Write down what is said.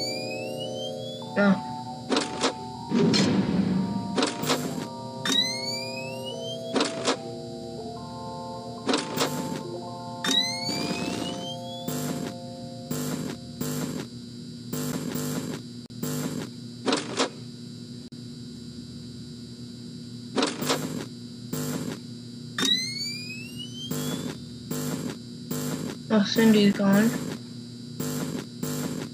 I'll send gone.